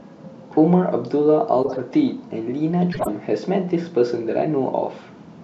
Umar Abdullah Al Khatib and Lina Chiam has Met This Person that I know of